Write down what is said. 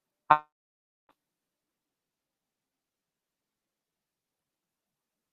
a